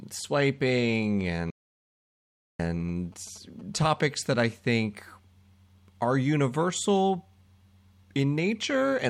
swiping and and topics that I think are universal in nature and